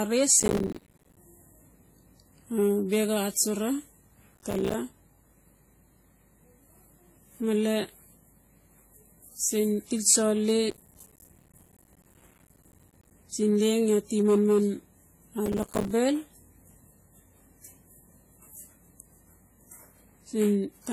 siin biaxa atsura tala male siin ti tsoli sen leng uti manman lokobel? Sen